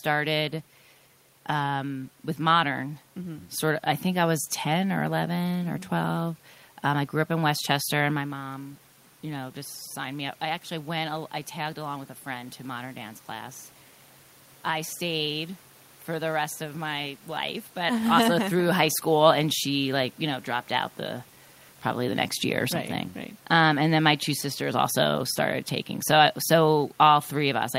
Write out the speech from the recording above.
started um, with modern, mm-hmm. sort of. I think I was ten or eleven or mm-hmm. twelve. Um, I grew up in Westchester, and my mom, you know, just signed me up. I actually went. I tagged along with a friend to modern dance class. I stayed for the rest of my life, but also through high school, and she like you know dropped out the probably the next year or something. Right. right. Um, and then my two sisters also started taking. So I, so all three of us, I